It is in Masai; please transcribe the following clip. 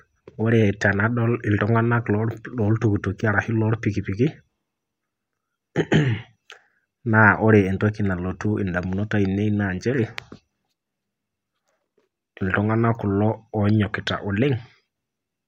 Ore tenadol iltunganak loltukituki ashu lorpikipiki naa ore entoki nalotu ndamunot ainei naa chere iltunganak kulo oonyokita oleng